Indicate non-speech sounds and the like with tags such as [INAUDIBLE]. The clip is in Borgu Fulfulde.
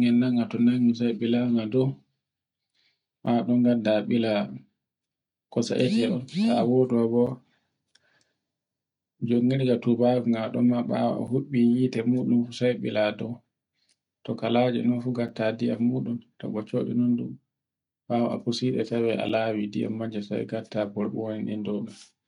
nen nanga. to nangi sai ɓila nga dow fa ɗun ngadda ɓila ko sa'irta on, [NOISE] to a woduwa bo jongirga tubako ngaɗon ma ɓawo a huɓɓi hite muɗum ɓila dow. to kalaje nu fu ngatta ndiyam muɗum to ɓocco ndiyam muɗu. to ɓoccoɗe muɗum ɓawo a fusi ɗe a tawe lawi ndiyam majje sai gatta burbuwan dow ɗan.